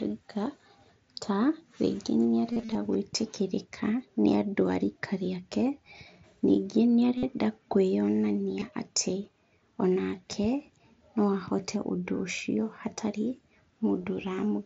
rika ta; rĩngĩ nĩarenda gwĩtĩkĩrĩka nĩ andũ a rĩka rĩake, ningĩ nĩarenda kwĩyonania atĩ onake no ahote ũndũ ũcio hatarĩ mũndũ